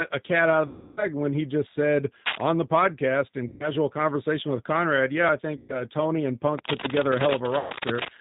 a cat out of when he just said on the podcast in casual conversation with Conrad, Yeah, I think Tony and Punk put together a hell of a roster